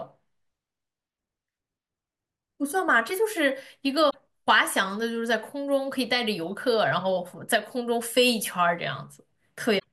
过。不算吧，这就是一个滑翔的，就是在空中可以带着游客，然后在空中飞一圈儿这样子，特别